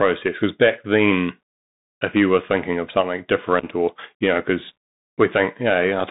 process? Because back then, if you were thinking of something different, or you know, because we think, yeah, you know, I